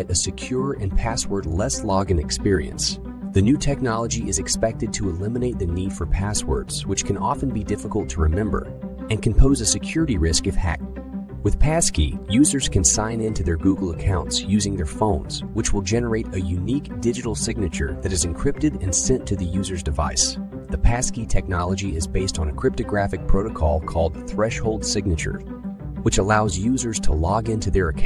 a secure and password-less login experience. The new technology is expected to eliminate the need for passwords, which can often be difficult to remember and can pose a security risk if hacked. With Passkey, users can sign in to their Google accounts using their phones, which will generate a unique digital signature that is encrypted and sent to the user's device. The Passkey technology is based on a cryptographic protocol called Threshold Signature, which allows users to log into their